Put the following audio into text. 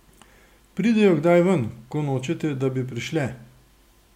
Pridejo kdaj ven, ko nočete, da bi prišle?